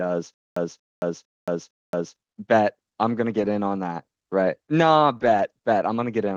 does. bet I'm gonna get in on that, right? Nah, bet, bet I'm gonna get in